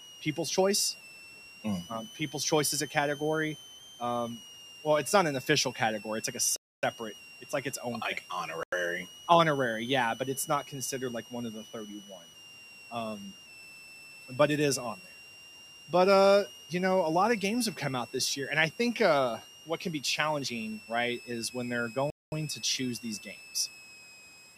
People's Choice. Mm. Um, People's Choice is a category. Um, well, it's not an official category. It's like a separate. It's like its own like thing. honorary. Honorary, yeah, but it's not considered like one of the 31. Um, but it is on there. But uh, you know, a lot of games have come out this year, and I think uh, what can be challenging, right, is when they're going to choose these games.